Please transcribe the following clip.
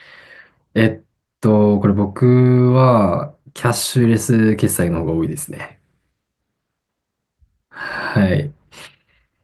えっと、これ僕は、キャッシュレス決済の方が多いですね。はい。